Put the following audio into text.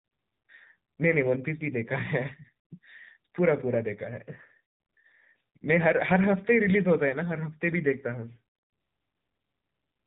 नहीं नहीं One Piece भी देखा है पूरा पूरा देखा है मैं हर हर हफ्ते रिलीज होता है ना हर हफ्ते भी देखता हूँ